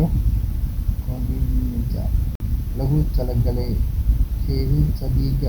vacutainer loogu talagalay kaydinta dhiigga.